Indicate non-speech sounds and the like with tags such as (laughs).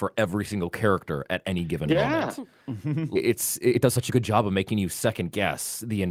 for every single character at any given yeah. moment. (laughs) it's it, it does such a good job of making you second guess the